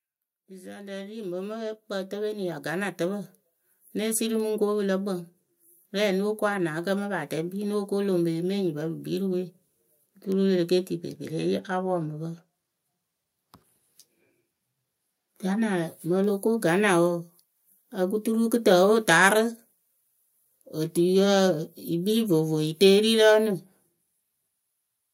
Sɨsǝŋrǝ ɖi mɨ mɨ kpǝǝtǝpeni aganatǝpǝ née siri mɨŋ ko pɨ lǝ kpǝŋ rɛ nóo ko anaakǝ mɨ paatɛ kpii nóo ko lome mɨ enyipǝ pɨ kpii rɨ we oturu e le ke tii kpekpere a pɔ mɨ pǝ. gana mɨŋ o lo ko gana wǝǝ o kɨ turu kɨtǝǝwe wɨ taarɨ otuyǝ yɨ kpii vovo yɨ teeri rǝǝnɨ.